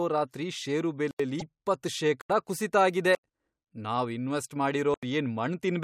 ರಾತ್ರೋರಾತ್ರಿ ಷೇರು ಬೆಲೆಲಿ ಇಪ್ಪತ್ತ್ ಶೇಕಡ ಕುಸಿತ ಆಗಿದೆ. ನಾವ್ ಇನ್ವೆಸ್ಟ್ ಮಾಡಿರೋರ್ ಏನ್ ಮಣ್ಣ್